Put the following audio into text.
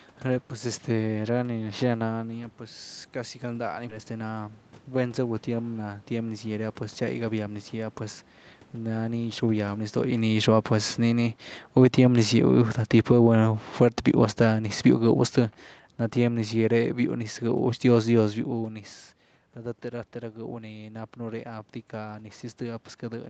Re pues este ra ni xina nani pues casi galndá ni este ná gwen za gwy tiem na tiem niz-gye re ah pues chai ga byab niz-gye apues na nix ru byab ni ztogy, nix ru ah, pues nii ni tiem nyz gýe hasta tip ga gwyni fuert býw hasta niz byw gëw xty, na tiem niz gye ré byw niz gëw xtios dios byw niz, dhdth rathe ra gëw ni nap nú ré’ah bdycka niz ni ztë pues ckadëd